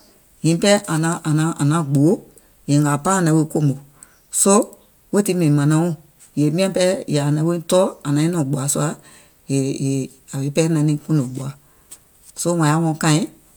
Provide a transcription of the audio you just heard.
nyàŋ àŋ naŋ àŋ naŋ àŋ naŋ gbòò yèè ngàà paŋ àŋ naŋ wi kòmò, soo weètii mìŋ mànàŋ wuùŋ, yèè miàŋ pɛɛ yèè ȧŋ naŋ wi tɔɔ̀ àŋ naiŋ nɔ̀ɔ̀ŋ gbòà sùà, yèè, yèè yàwi pɛɛ naŋ niŋ kùùnɔ bòa. Soo wɔ̀ŋ yaà wɔŋ kàìŋ